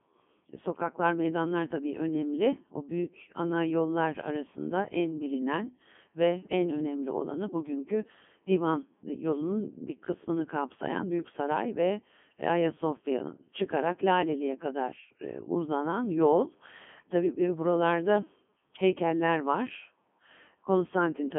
Sokaklar, meydanlar tabii önemli. O büyük ana yollar arasında en bilinen ve en önemli olanı bugünkü divan yolunun bir kısmını kapsayan Büyük Saray ve Ayasofya'nın çıkarak Laleli'ye kadar e, uzanan yol. Tabii e, buralarda heykeller var. Konstantin